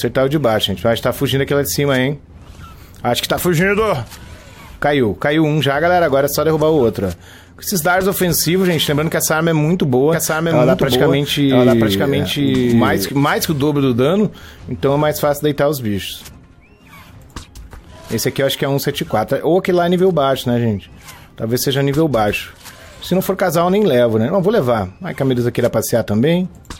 acertar o de baixo, gente, mas tá fugindo aquela de cima, hein? Acho que tá fugindo! Caiu, caiu um já, galera, agora é só derrubar o outro, ó. Esses dardos ofensivos, gente, lembrando que essa arma é muito boa, ela dá praticamente é, o, mais, mais que o dobro do dano, então é mais fácil deitar os bichos. Esse aqui eu acho que é 174. É, ou aquele lá é nível baixo, né, gente? Talvez seja nível baixo. Se não for casal, eu nem levo, né? Não, vou levar. Ai, que a Medusa queira passear também.